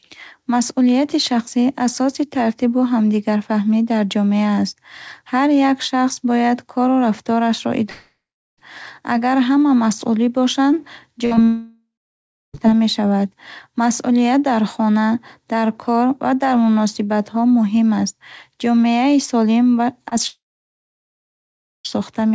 Масъулияти шахсӣ асоси тартибу ҳамдигарфаҳмӣ дар ҷомеа аст. Ҳар як шахс бояд кору рафторашро Агар ҳама масъули бошанд, ҷомеа мешавад. Масъулият дар хона, дар кор ва дар муносибатҳо муҳим аст. Ҷомеаи солим ва аз сохта